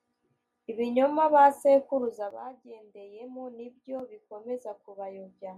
ibinyoma ba sekuruza bagendeyemo ni byo bikomeza kubayobya.